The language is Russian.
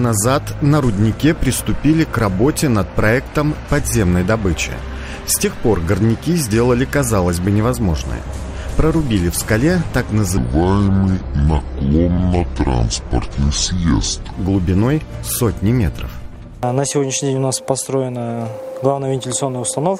назад на руднике приступили к работе над проектом подземной добычи. С тех пор горняки сделали, казалось бы, невозможное – прорубили в скале так называемый наклонно-транспортный съезд глубиной сотни метров. А, на сегодняшний день у нас построена главная вентиляционная установка,